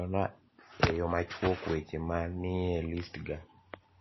lerona e yo machuok weche ma nie list ga